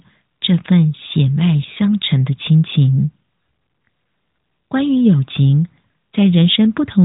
这份血脉相承的亲情。关于友情，在人生不同